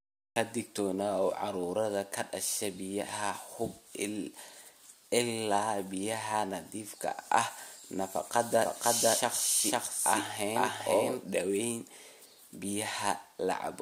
Ka digtoonow cudurrada ka dhasha biyaha, hubi ilaha biyaha nadiifka ah, nadaafadda shakhsi ahaaneed, oo daweeyaan biyaha la cabbo.